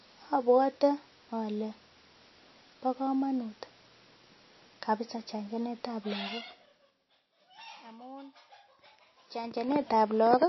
Obwote ale bo komonut kabisa chanjanet ab lagok, amun chanjanet ab lagok